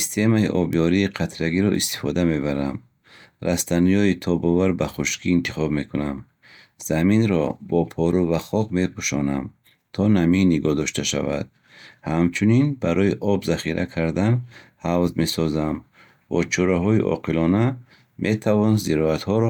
системаи обёрии қатрагиро истифода мебарам. Растаниҳои тобовар ба хушкӣ интихоб мекунам. Заминро бо пору ва хас мепӯшонам, то намӣ нигоҳ дошта шавад. Ҳамчунин, барои об захира кардан ҳавз месозам. Бо чораҳои оқилона метавон зироатҳоро